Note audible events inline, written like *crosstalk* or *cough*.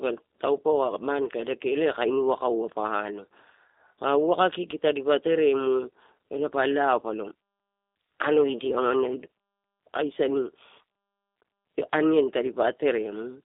aikala, taupe mane kai daki elae kainiua uwaka pa alo, aka uwaka kiki tadipa teremu elae pa lao polo, aloidia *hesitation* kaisani aniani tadipa teremu